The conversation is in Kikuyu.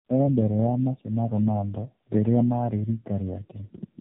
E-mbere ya Masi na Ronando rĩrĩa marĩ rika rĩake.